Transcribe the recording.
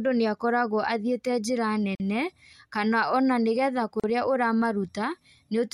nĩakoragwo athiĩte njĩra nene, kana ona nĩgetha kũrĩa ũramaruta,